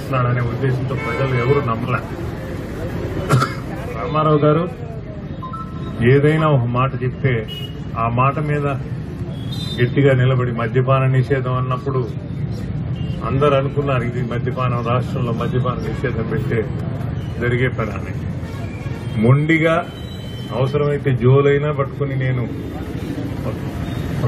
చేస్తున్నాడనే ఉద్దేశంతో ప్రజలు ఎవరు నమ్మలే రామారావు గారు ఏదైనా ఒక మాట చెప్తే ఆ మాట మీద గట్టిగా నిలబడి మద్యపాన నిషేధం అన్నప్పుడు అందరు అనుకున్నారు ఇది మద్యపానం రాష్ట్రంలో మద్యపాన నిషేధం పెట్టే జరిగే పరాని మొండిగా అవసరమైతే జోలైనా పట్టుకుని నేను